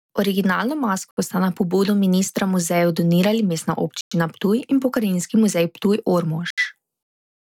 Originalno masko sta na pobudo ministra muzeju donirali Mestna občina Ptuj in Pokrajinski muzej Ptuj Ormož.